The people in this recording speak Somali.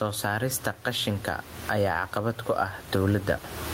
Soo saarista qashinka ayaa caqabad ku ah dowladda.